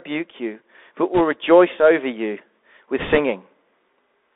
rebuke you, but will rejoice over you with singing.